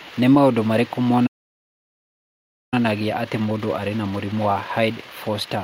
Nĩ maũndũ marĩkũ monanagia atĩ mũndũ arĩ na mũrimũ wa Hyde Forster